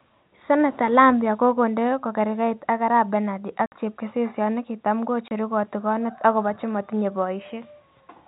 Senator Lambia kokonde kogergeit ak arap Bernadi ak chepkesesiot nekitam kocheru kotigonet okobo chemotinye boishek.